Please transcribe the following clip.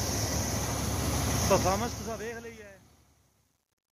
performance ਤੁਸੀਂ ਵੇਖ ਲਈ ਹੈ